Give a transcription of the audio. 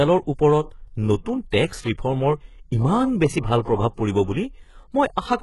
ওপৰত নতুন টেক্স ৰিফৰ্মৰ ইমান বেছি ভাল প্ৰভাৱ পৰিব বুলি মই আশা